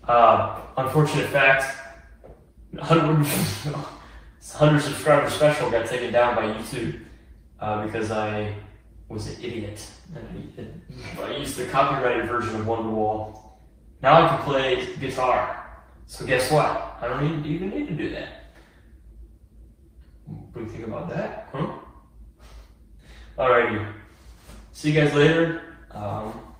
Uh, unfortunate fact, 100, 100 subscriber special got taken down by YouTube uh, because I was an idiot. And I, I used the copyrighted version of Wonderwall. Now I can play guitar. So guess what? I don't even need to do that. What do you think about that? Huh? Alrighty. See you guys later. Um,